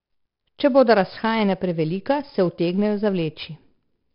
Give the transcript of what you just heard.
Če bodo razhajanja prevelika, se utegnejo zavleči.